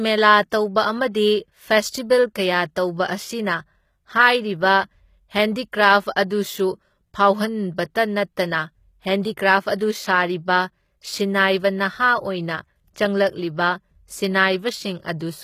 ꯃꯦꯂꯥ ꯇꯧꯕ ꯑꯃꯗꯤ ꯐꯦꯁꯇꯤꯚꯦꯜ ꯀꯌꯥ ꯇꯧꯕ ꯑꯁꯤꯅ ꯍꯥꯏꯔꯤꯕ ꯍꯦꯟꯗꯤꯀ꯭ꯔꯥꯐ ꯑꯗꯨꯁꯨ ꯐꯥꯎꯍꯟꯕꯇ ꯅꯠꯇꯅ ꯍꯦꯟꯗꯤꯀ꯭ꯔꯥꯐ ꯑꯗꯨ ꯁꯥꯔꯤꯕ ꯁꯤꯟꯅꯥꯏꯕ ꯅꯍꯥ ꯑꯣꯏꯅ ꯆꯪꯂꯛꯂꯤꯕ ꯁꯤꯟꯅꯥꯏꯕꯁꯤꯡ ꯑꯗꯨꯁꯨ